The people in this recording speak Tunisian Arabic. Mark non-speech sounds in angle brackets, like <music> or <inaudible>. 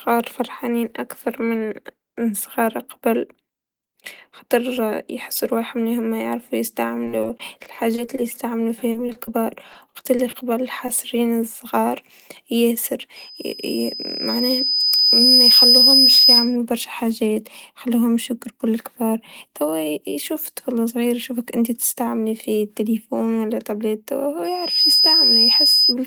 فرحانين أكثر من الصغار قبل خاطر يحسو راحهم أنو هوما يعرفو يستعملو الحاجات ليستعملوفيهم الكبار، <unintelligible> الصغار ياسر <hesitation> معناه ميخلوهمش يعملو برشا حاجات يخلوهمش يشبهو للكبار، و يشوفك الطفل الصغير يشوفك تستعملي في يدك تيليفون و لا طابلات و هو يعرف يستعمله يحس